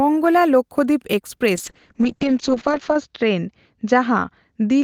Mangala Lakshadweep express ᱢᱤᱫᱴᱟᱝ superfast train ᱡᱟᱦᱟᱸ